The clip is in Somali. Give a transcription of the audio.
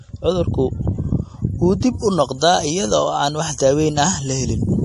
cudurku wuu dib u noqdaa iyada oo aan wax daaweyn ah la helin.